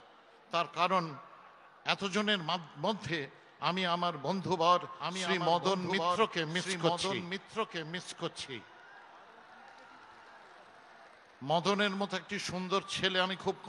তার কারণ এতজনের মধ্যে আমি আমার বন্ধুবর শ্রী মদন মিত্রকে মিস করছি মদনের মতো একটি সুন্দর ছেলে আমি খুব